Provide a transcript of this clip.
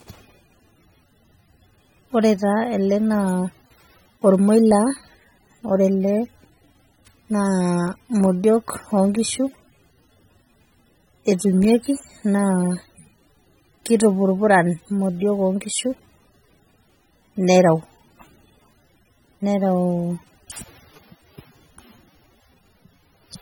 Ore taa ele naa ormoilaa. Ore ele naa, modiok onkishu etumieki, naa kitupurupuran imodiok onkishu, nereu. Nereu